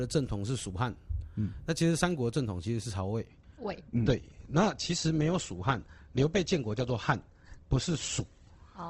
的正统是蜀汉。嗯，那其实三国正统其实是曹魏。魏，对。那其实没有蜀汉，刘备建国叫做汉，不是蜀。